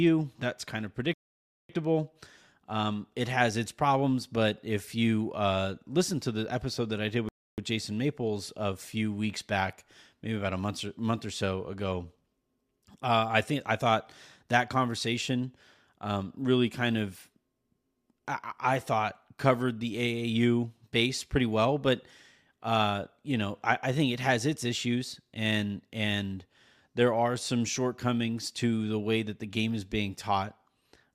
That's kind of predictable. Um, it has its problems, but if you uh, listen to the episode that I did with Jason Maples a few weeks back, maybe about a month or, month or so ago, uh, I think I thought that conversation um, really kind of I, I, thought covered the AAU base pretty well, but uh, you know I, I, think it has its issues and and there are some shortcomings to the way that the game is being taught